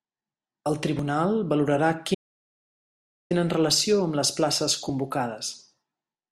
El tribunal valorarà tenen relació amb les places convocades.